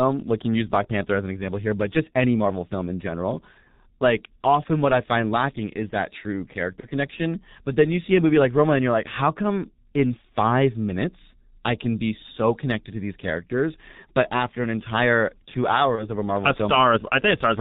film, we can use Black Panther as an example here, but just any Marvel film in general like often what I find lacking is that true character connection. But then you see a movie like Roma and you're like, how come in five minutes I can be so connected to these characters, but after an entire two hours of a Marvel a film, Star is I'd say a Star is